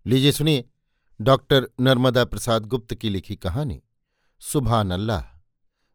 लीजिए सुनिए डॉक्टर नर्मदा प्रसाद गुप्त की लिखी कहानी सुभान अल्लाह